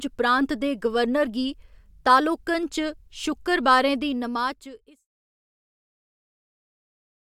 प्रांत दे गवर्नर गी तालोकन च शुक्करबारै दी नमाज च हिस्सा लैंदे होई इक मसीता पर